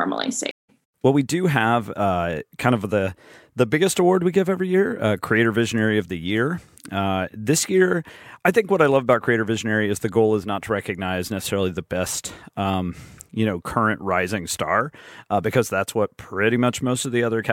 normally see. Well, we do have uh, kind of the the biggest award we give every year, uh, Creator Visionary of the Year. Uh, this year, I think what I love about Creator Visionary is the goal is not to recognize necessarily the best. Um, you know, current rising star, uh, because that's what pretty much most of the other